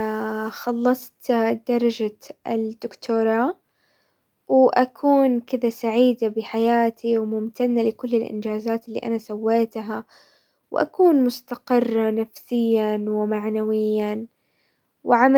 خلصت درجة الدكتوراه، واكون كذا سعيدة بحياتي وممتنة لكل الانجازات اللي انا سويتها، واكون مستقرة نفسيا ومعنويا